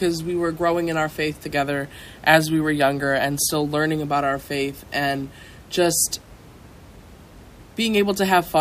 because we were growing in our faith together as we were younger and still learning about our faith and just being able to have fun